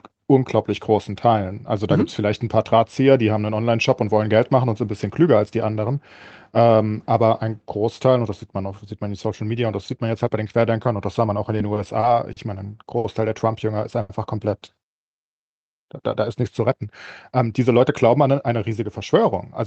unglaublich großen Teilen. Also da mhm. gibt es vielleicht ein paar Drahtzieher, die haben einen Online-Shop und wollen Geld machen und sind ein bisschen klüger als die anderen. Ähm, aber ein Großteil, und das sieht man auch, sieht man in Social Media und das sieht man jetzt halt bei den Querdenkern und das sah man auch in den USA. Ich meine, ein Großteil der Trump-Jünger ist einfach komplett da, da, ist nichts zu retten. Ähm, diese Leute glauben an eine, eine, riesige Verschwörung. Also